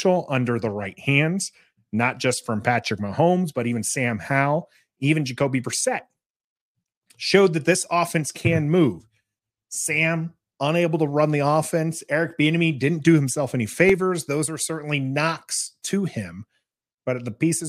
under the right hands, not just from Patrick Mahomes, but even Sam Howell, even Jacoby Brissett showed that this offense can move. Sam unable to run the offense. Eric Bieniemy didn't do himself any favors. Those are certainly knocks to him, but the pieces